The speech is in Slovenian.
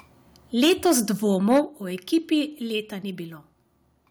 Letos dvomov o ekipi leta ni bilo.